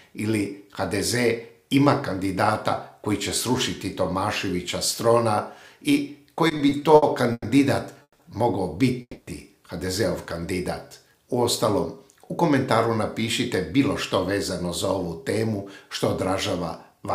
ili HDZ ima kandidata koji će srušiti Tomaševića strona i koji bi to kandidat mogao biti, HDZ-ov kandidat. Uostalom, u komentaru napišite bilo što vezano za ovu temu što odražava